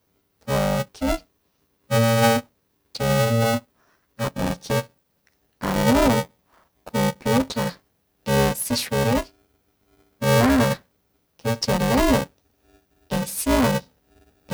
pookin niyeu tenilo abaki amu computer easishore naa kitelelek esiai